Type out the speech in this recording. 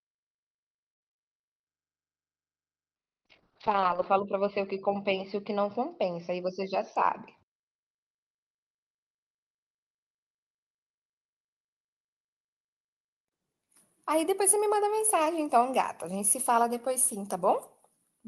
Falo, falo pra você o que compensa e o que não compensa, aí você já sabe. Aí depois você me manda mensagem, então, gata. A gente se fala depois sim, tá bom?